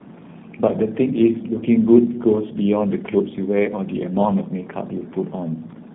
but the thing is looking good goes beyond the clothes you wear or the amount of makeup you put on